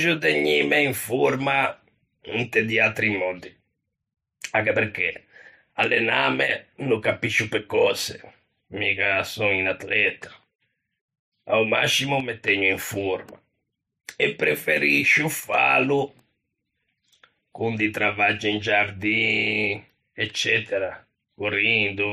tegnîme in forma inte di atri mòddi, anche perché "allenâme" no capiscio pe cöse, miga son un atleta; a-o mascimo me tëgno in forma. E preferiscio fâlo con di travaggi in giardin eccetera, corrindo,